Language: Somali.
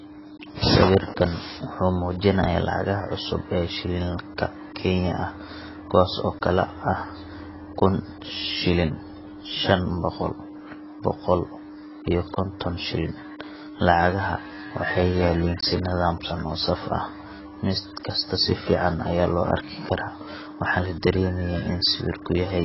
Sawirkan wuxuu muujinayaa lacagaha cusub ee shilin-ka Kenya ah, kuwaas oo kala ah: kun , shan boqol, boqol iyo konton shilin. Lacagaha waxay yaalliin si nidaamsan oo saf ah, mid kasta si fiican ayaa loo arki karaa. Waxaa la dareemayaa in sawirku yahay